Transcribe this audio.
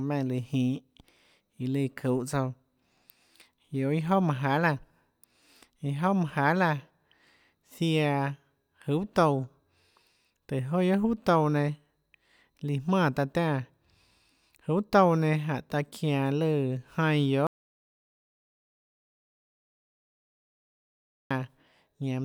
maùnã lù iã jinhå iã lùã çuhå tsouã guiohà iâ jouà manã jahà laã iâ jouà manã jahà laã ziaã juhà touã tùhå joà guiohà juhà touã nenã lùã jmánã taã tiánã juhà touã nenã jánhå taã çianå lùãjainã guiohà ðanã